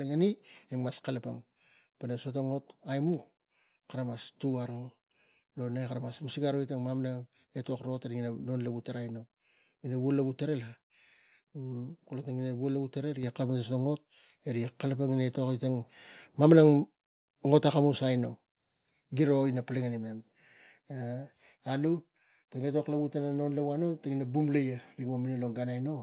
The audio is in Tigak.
palangani, e mik mas kalapang pana so tang ot aimuk. Kara mas tuk aro lona, kara mas usigi aroi tang mamana etok ro ina kara non lavu tarang aino ina vu lavu tara la, kula kara vu lavu riga kava so ina ot, e riga kalapang pana tang mamanang ot akamus. Giro, ina palangani alu tang etok lavu alu tang ina wonglaia riga mo minang lo gan aino